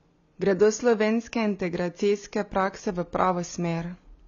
Gredo slovenske integracijske prakse v pravo smer?